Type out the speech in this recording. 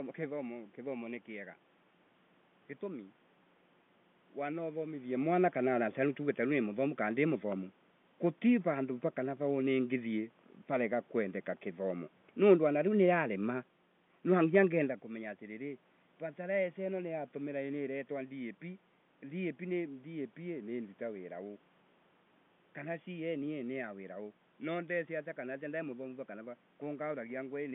kithomo nikiega, wanauthomithie mwana, kanaona tuge tario ni muthomu kana ndimuthamu, guti vandu va kana va ningithii rarega kwendeka kithomo. Niundu wana riu niarama nwanginya ningienda kumenya atiriri, fertelesa eno niatumira niirendwa DAP, DAP. DAP I, niiruta wira u kana CAN I niya wira u no ndeci atya kana atya nde, muthomu ra kara ra